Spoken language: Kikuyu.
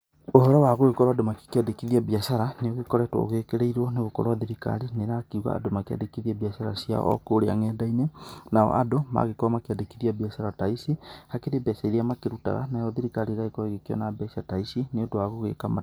Ũhoro wa gũgĩkorwo andũ magĩkĩandĩkithia mbiacara nĩ ũgĩkoretwo wĩkĩrĩirwo nĩ gũkorwo thirikari nĩ ĩrakĩuga andũ makĩandĩkithie mbiacara ciao o kũrĩa nenda-inĩ nao andũ maragĩkorwo makĩandĩkithia mbiacara ta ici hakĩrĩ mbeca irĩa makĩrutaga nayo thirikari igagĩkorwo ikĩona mbeca ta ici nĩ ũndũ wa gũgĩka